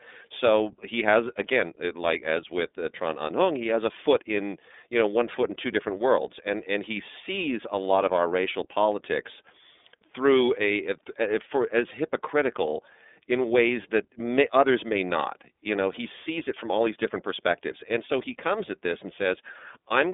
So he has, again, it, like as with uh, Tran Anh Hung, he has a foot in, you know, one foot in two different worlds. And, and he sees a lot of our racial politics through a, a, a for as hypocritical – in ways that may, others may not. You know, he sees it from all these different perspectives. And so he comes at this and says, I'm